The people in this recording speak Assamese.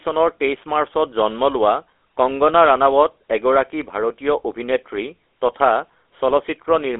চনৰ ২৩ মাৰ্চত জন্ম লোৱা কঙ্গনা ৰাণাৱত এগৰাকী ভাৰতীয় অভিনেত্ৰী তথা চলচ্চিত্ৰ